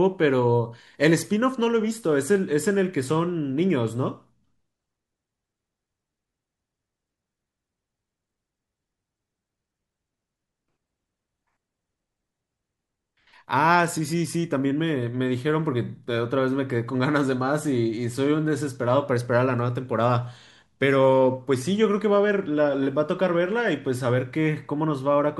pero el spin-off no lo he visto, es, el, es en el que son niños, ¿no? Ah, sí, sí, sí, también me, me dijeron porque de otra vez me quedé con ganas de más y, y soy un desesperado para esperar la nueva temporada. Pero pues sí, yo creo que va a haber, la- le va a tocar verla y pues a ver qué, cómo nos va ahora